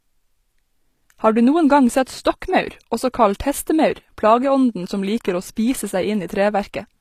Har du noen gang sett stokkmaur, også kalt hestemaur , plageånden som liker å spise seg inn i treverket?